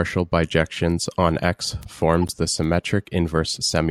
partial bijections on "X" forms the symmetric inverse semigroup.